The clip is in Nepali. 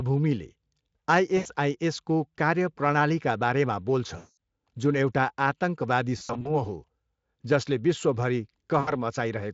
पृष्ठभूमिले आइएसआइएसको कार्यप्रणालीका बारेमा बोल्छ जुन एउटा आतङ्कवादी समूह हो, जसले विश्वभरी कहर मचाइरहेको